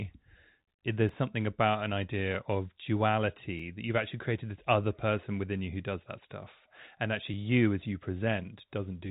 there's something about an idea of duality that you've actually created this other person within you who does that stuff and actually you as you present doesn't do